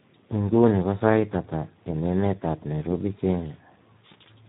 inguni ko sait ata en emet ab nairobi kenya